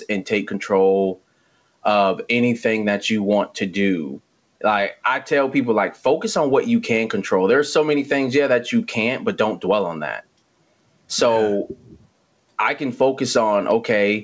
and take control of anything that you want to do. Like I tell people like focus on what you can control. There's so many things yeah that you can't, but don't dwell on that. So yeah. I can focus on okay,